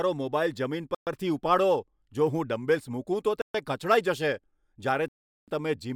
mobile જમીન પરથી ઉપાડો, જો હું ડમ્બેલ્સ મૂકું તો તે કચડાઈ જશે, જ્યારે તમે